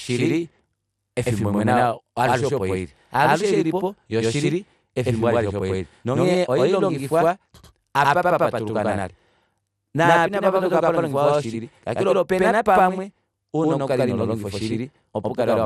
oshili efimbo limwe nayo alushe opo ili. haalushe ilipo yoo oshili efimbo alishe opo ili ngonghee ohailongifwa apa papatuluka nale naapa ina papatuluka ohapalongifwa yoo oshili kakele opena pamwe una oku kala inolngifa oshili opo ukale wamona